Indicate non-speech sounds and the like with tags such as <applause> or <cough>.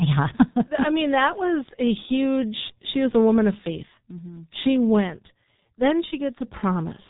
<laughs> Yeah. I mean, that was a huge, she was a woman of faith. Mm-hmm. She went. Then she gets a promise.